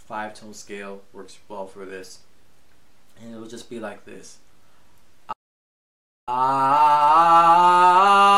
Five tone scale works well for this. And it'll just be like this. Ah,